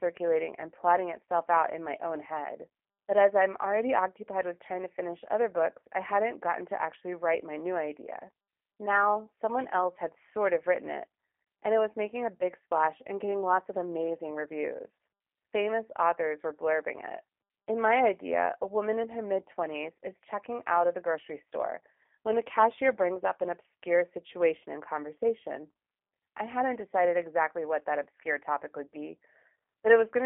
circulating, and plotting itself out in my own head. But as I'm already occupied with trying to finish other books, I hadn't gotten to actually write my new idea. Now, someone else had sort of written it, and it was making a big splash and getting lots of amazing reviews. Famous authors were blurbing it. In my idea, a woman in her mid 20s is checking out of the grocery store when the cashier brings up an obscure situation in conversation. I hadn't decided exactly what that obscure topic would be, but it was going to